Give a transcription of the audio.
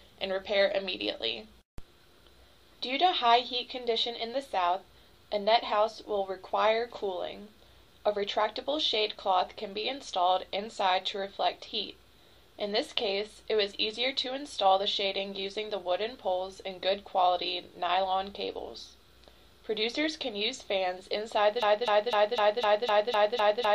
and repair immediately. Due to high heat condition in the South, a net house will require cooling. A retractable shade cloth can be installed inside to reflect heat. In this case, it was easier to install the shading using the wooden poles and good quality nylon cables. Producers can use fans inside the